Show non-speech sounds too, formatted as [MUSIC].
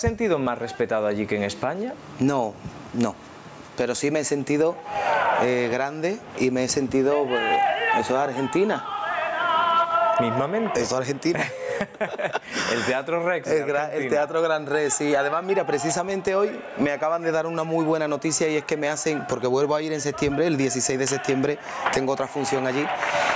sentido más respetado allí que en España? No, no. Pero sí me he sentido eh, grande y me he sentido... Pues, eso es Argentina. Mismamente. Eso Argentina. [LAUGHS] el Teatro Rex. El, Teatro Gran Rex, sí. Además, mira, precisamente hoy me acaban de dar una muy buena noticia y es que me hacen, porque vuelvo a ir en septiembre, el 16 de septiembre tengo otra función allí,